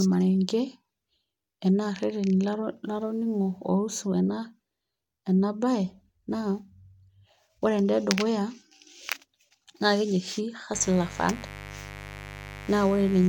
olmarenge arashuu ireteni latongo oo usu ena bae naa, ore enedukuya naa keji oshi hustle fund naa ore